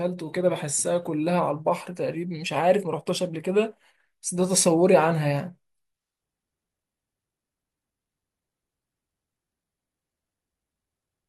وكده بحسها كلها على البحر تقريبا مش عارف ما رحتش قبل كده بس ده تصوري عنها يعني